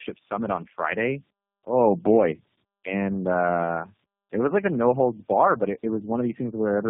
summit on Friday. Oh boy, and uh, it was like a no holds bar, but it, it was one of these things where